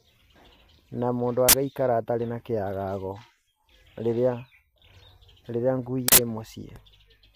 na mũndũ agaikara atarĩ na kĩagago rĩrĩa, rĩrĩa ngui ĩ mũciĩ.